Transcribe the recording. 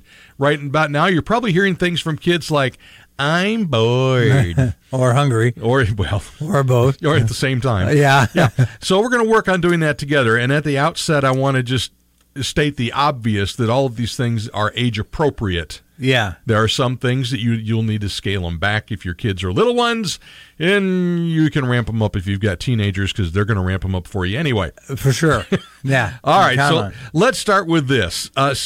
right about now you're probably hearing things from kids like I'm bored. or hungry. Or, well, or both. Or at the same time. Uh, yeah. yeah. So we're going to work on doing that together. And at the outset, I want to just state the obvious that all of these things are age appropriate. Yeah. There are some things that you, you'll need to scale them back if your kids are little ones, and you can ramp them up if you've got teenagers because they're going to ramp them up for you anyway. Uh, for sure. Yeah. all right. So on. let's start with this uh,